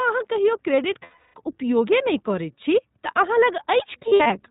अहाँ कहियो क्रेडिट उपयोगे नहि करैत छी तँ अहाँ लग अछि किएक?